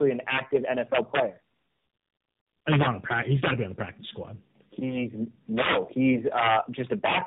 an active NFL player. He's on a practice. He's got to be on a practice squad. He's no. He's uh, just a backup.